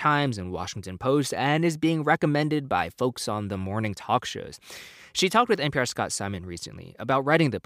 Times and Washington Post and is being recommended by folks on the morning talk shows. She talked with NPR Scott Simon recently about writing the